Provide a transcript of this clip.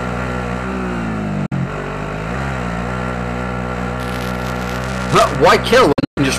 Why kill when you can just